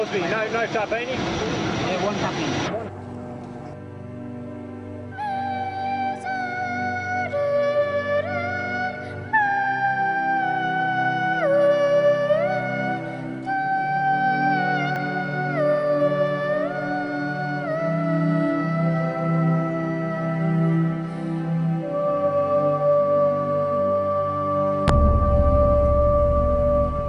Moresby. No, no tarpini? Yeah, one tarpini.